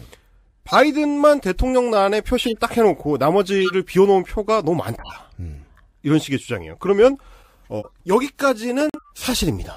바이든만 대통령란에 표시를 딱 해놓고 나머지를 비워놓은 표가 너무 많다. 음. 이런 식의 주장이에요. 그러면 어, 여기까지는 사실입니다.